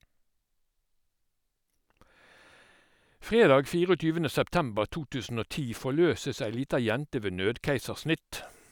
Fredag 24. september 2010 forløses ei lita jente ved nødkeisersnitt.